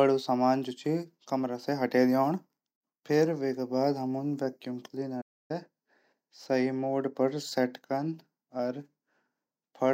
बडू सामान कमरा से हटे दिण फिर वेकू बाद हमन वैक्यूम क्लीनर सही मोड पर सैट कन। फिर